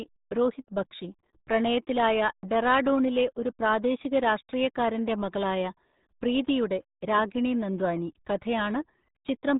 (രോഹിത് ബക്ഷി) പ്രണയത്തിലായ ഡെറാഡൂണിലെ ഒരു പ്രാദേശിക രാഷ്ട്രീയക്കാരൻ്റെ മകളായ പ്രീതിയുടെ (രാഗിണി നന്ദ്വാനി) കഥയാണ് ചിത്രം